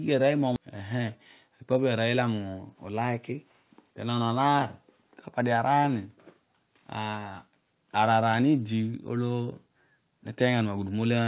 gha arooy mo ipa blo pa arooy olo ami uliki den onon aar olo di to padi araani ara araaani idi netany gha ni maghudum olo